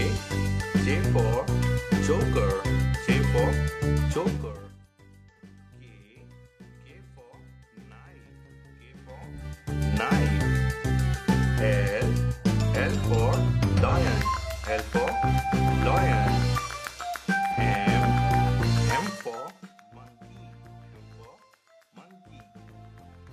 Joker.